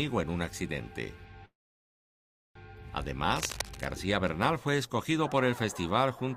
amigo en un accidente. Además, García Bernal fue escogido por el festival junto